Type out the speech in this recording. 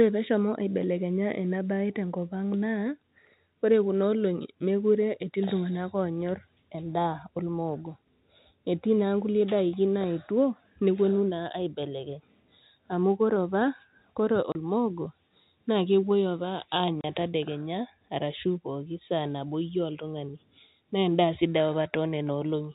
pee eshomo abelekenya ena bae tenko ang' naa kore kuna olong'i mekure eti iltung'ana oonyor endaa olmoogo. Etii naa kule daiki naetwo naa aibelekeny, amu ore opa, ore olmoogo na kepuo opa aanya tadekenya ashu pook saa teniyou oltung'ani naaa endaa sidai opa too nena olong'i,